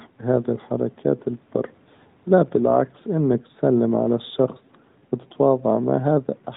بهذي الحركات البر، لا بالعكس إنك تسلم على الشخص وتتواظع ما هذا